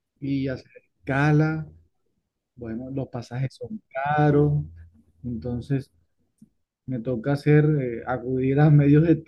y hacer escala, bueno, los pasajes son caros, entonces me toca hacer, eh, acudir a medios